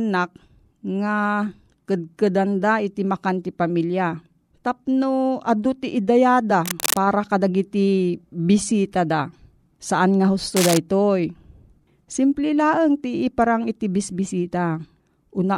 nagannak nga kedkedanda iti makan ti pamilya. Tapno adu ti idayada para kadagiti bisita da. Saan nga husto da itoy? Simple laeng ti iparang iti bisbisita